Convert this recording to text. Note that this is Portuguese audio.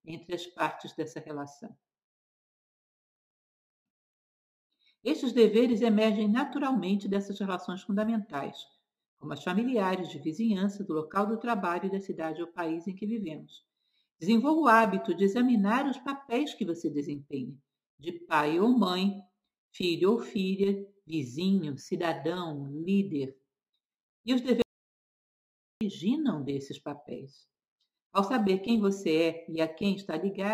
entre as partes dessa relação. Estes deveres emergem naturalmente dessas relações fundamentais, como as familiares, de vizinhança, do local do trabalho e da cidade ou país em que vivemos. Desenvolva o hábito de examinar os papéis que você desempenha de pai ou mãe, filho ou filha, vizinho, cidadão, líder, e os deveres originam desses papéis. Ao saber quem você é e a quem está ligado,